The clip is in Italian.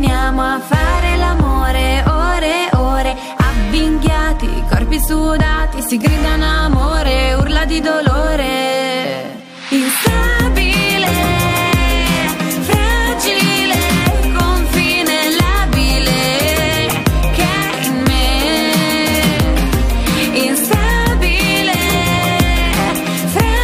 finiamo a fare l'amore sudati, si gridano amore, urla di dolore